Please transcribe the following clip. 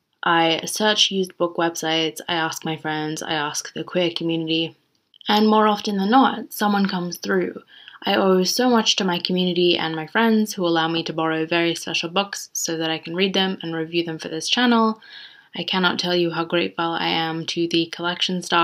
I search used book websites, I ask my friends, I ask the queer community, and more often than not, someone comes through. I owe so much to my community and my friends who allow me to borrow very special books so that I can read them and review them for this channel. I cannot tell you how grateful I am to the collection staff